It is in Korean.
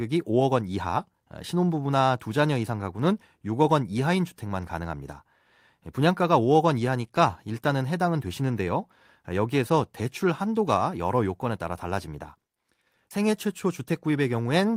가격이 5억 원 이하, 아, 신혼부부나 두 자녀 이상 가구는 6억 원 이하인 주택만 가능합니다. 예, 분양가가 5억 원 이하니까 일단은 해당은 되시는데요. 아, 여기에서 대출 한도가 여러 요건에 따라 달라집니다. 생애 최초 주택 구입의 경우엔